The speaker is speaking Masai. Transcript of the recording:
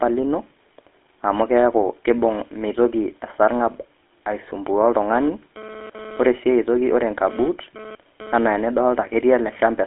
lino amu keeku kiibung' mitoki esarng'ab aisumbuaa oltung'ani ore sii ai toki ore inkabuut enaa enidolita ajo ketii ele shamba